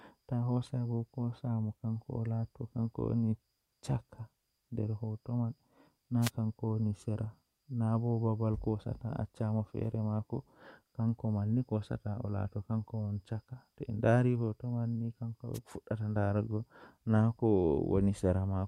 safu, waawataa jokkondir no waawataa njiddaade.